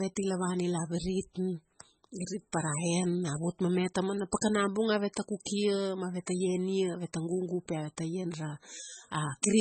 ila vana ila virit, virit pa ra en na vut mame. Tamana pakana bung aveta kukia ma aveta ian ia, aveta gugu pi aveta ian ra, a kiripa